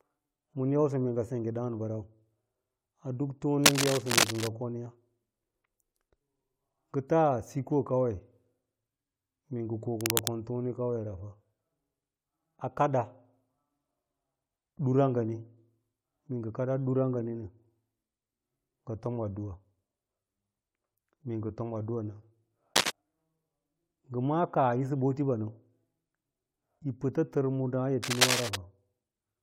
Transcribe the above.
bɚ yau sɚ mee ngɚ sengge dàànba rau a duk tone u ngɚ yausɚ mee kɚ ngɚ kon yà, ngɚ taa sikoo kawai mee ngɚ ko ko ngɚ kon tone kawai ra a kada duraa ngani, mee ngɚ kadaa ɗura nganinɚ ngɚ tom addu’a, mee ngɚ tom addu’a nɚ ngɚ ma’à kaah yisɚ ɓotiɓa nll yi pɚts tɚr mudàà a eteniwàra